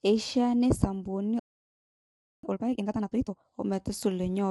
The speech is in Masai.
eshiaa neisampuni irrpaek enkata natoito ometusulunye